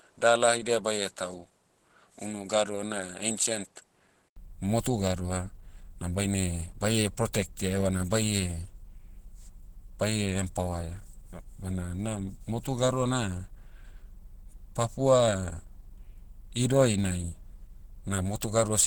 dala haidia bae tahu, unu gado na ancient, motu gado ah, na baine- baie protect'ia evana baie- baie empower'ia. Bana na motu gado na, papua, idoinai, na motu gado